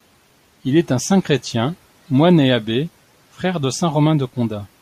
Il est un saint chrétien moine et abbé, frère de saint Romain de Condat.